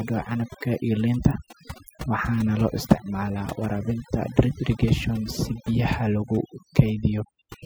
canabka, iyo liinta, waxaana loo isticmaalaa waraabinta drip irrigation si biyaha loogu kaydiyo.